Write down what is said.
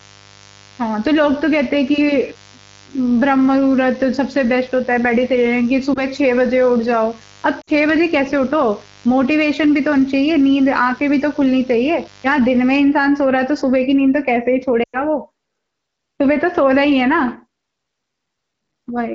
हाँ तो लोग तो कहते हैं कि ब्रह्म मुहूर्त सबसे बेस्ट होता है मेडिटेशन कि सुबह छह बजे उठ जाओ अब छह बजे कैसे उठो मोटिवेशन भी तो होनी चाहिए नींद आंखें भी तो खुलनी चाहिए यहाँ दिन में इंसान सो रहा है तो सुबह की नींद तो कैसे ही छोड़ेगा वो सुबह तो सोना ही है ना वही